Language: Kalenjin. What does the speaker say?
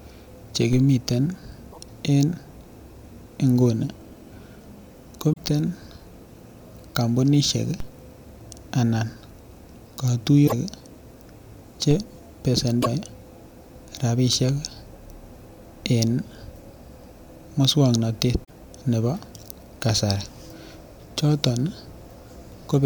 chekimiten en inguni ko miten komounishek anan kotushech chebesendo rabishek en muswoknotet nebo kasari choto ko